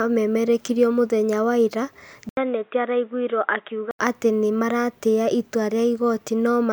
memerekirio mũthenya wa ira, Junet araigwirwo akiuga atĩ nĩ maratĩia itua rĩa igooti no